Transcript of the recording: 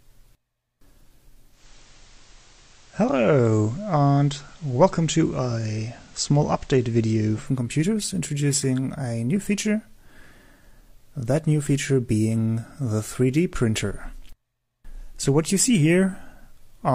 Hello and welcome to a small update video for Open Computers introducing a new feature. That new feature being the 3D printer. So what you see here